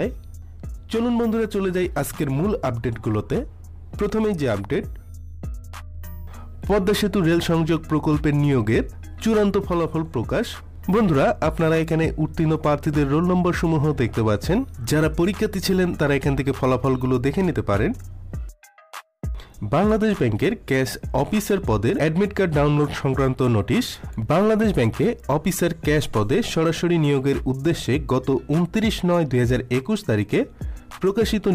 যায় চলুন বন্ধুরা চলে যাই আজকের মূল আপডেটগুলোতে প্রথমেই যে আপডেট পদ্মা সেতু রেল সংযোগ প্রকল্পের নিয়োগের চূড়ান্ত ফলাফল প্রকাশ বন্ধুরা আপনারা এখানে উত্তীর্ণ প্রার্থীদের রোল নম্বর সমূহ দেখতে পাচ্ছেন যারা পরীক্ষার্থী ছিলেন তারা এখান থেকে ফলাফলগুলো দেখে নিতে পারেন বাংলাদেশ ব্যাংকের ক্যাশ অফিসার পদের অ্যাডমিট কার্ড ডাউনলোড সংক্রান্ত নোটিশ বাংলাদেশ ব্যাংকে অফিসার ক্যাশ পদে সরাসরি নিয়োগের উদ্দেশ্যে গত উনত্রিশ নয় দুই তারিখে প্রকাশিত